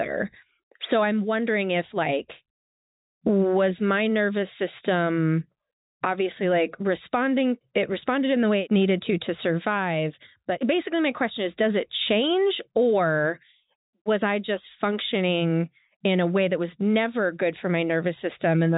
other so i'm wondering if like was my nervous system obviously like responding it responded in the way it needed to to survive but basically my question is does it change or was i just functioning in a way that was never good for my nervous system and then